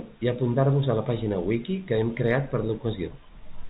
i apuntar-vos a la pàgina Wiki que hem creat per a l'ocasió.